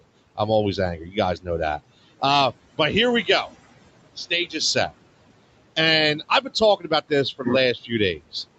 I'm always angry. You guys know that. Uh, but here we go. Stage is set, and I've been talking about this for the last few days